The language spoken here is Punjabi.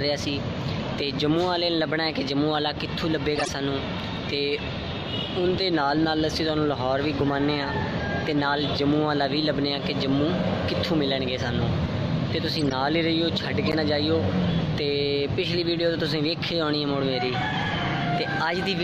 ਰਿਹਾ ਸੀ ਤੇ ਜੰਮੂ ਵਾਲੇ ਨੇ ਲੱਭਣਾ ਹੈ ਕਿ ਜੰਮੂ ਵਾਲਾ ਕਿੱਥੋਂ ਲੱਭੇਗਾ ਸਾਨੂੰ ਤੇ ਉਹਦੇ ਨਾਲ ਨਾਲ ਅਸੀਂ ਤੁਹਾਨੂੰ ਲਾਹੌਰ ਵੀ ਘੁਮਾਣੇ ਆ ਤੇ ਨਾਲ ਜੰਮੂ ਵਾਲਾ ਵੀ ਲੱਭਨੇ ਆ ਕਿ ਜੰਮੂ ਕਿੱਥੋਂ ਮਿਲਣਗੇ ਸਾਨੂੰ ਤੇ ਤੁਸੀਂ ਨਾਲ ਹੀ ਰਹੀਓ ਛੱਡ ਕੇ ਨਾ ਜਾਈਓ ਤੇ ਪਿਛਲੀ ਵੀਡੀਓ ਤੁਸੀਂ ਵੇਖੀ ਆਣੀ ਮੋੜ ਮੇਰੀ ਤੇ ਅੱਜ ਦੀ